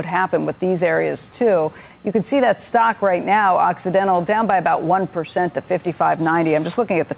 would happen with these areas, too. You can see that stock right now, Occidental, down by about 1% to 55.90. I'm just looking at the